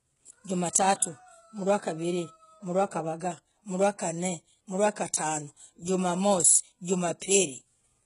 Jumatatu, mrwakaviri. mrwakavaga. mrwakan mrwagaranoo, jumamosi, jumapili.